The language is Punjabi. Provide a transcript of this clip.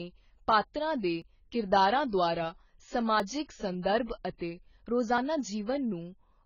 ਪਾਤਰਾਂ ਦੇ ਕਿਰਦਾਰਾਂ ਦੁਆਰਾ ਸਮਾਜਿਕ ਸੰਦਰਭ ਅਤੇ ਰੋਜ਼ਾਨਾ ਜੀਵਨ ਨੂੰ